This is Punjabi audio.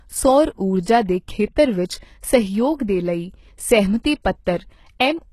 ਸੌਰ ਊਰਜਾ ਦੇ ਖੇਤਰ ਵਿੱਚ ਸਹਿਯੋਗ ਦੇ ਲਈ ਸਹਿਮਤੀ ਪੱਤਰ